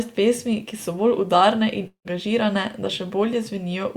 pesmi, ki so bolj udarne in angažirane, da še bolje zvenijo